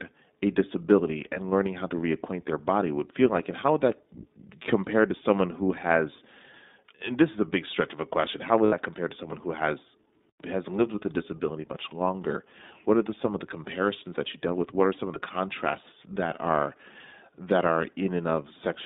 a disability and learning how to reacquaint their body would feel like, and how would that compare to someone who has? And this is a big stretch of a question. How would that compare to someone who has has lived with a disability much longer? What are the, some of the comparisons that you dealt with? What are some of the contrasts that are that are in and of